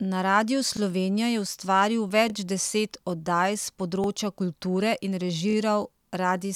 Na Radiu Slovenija je ustvaril več deset oddaj s področja kulture in režiral radijske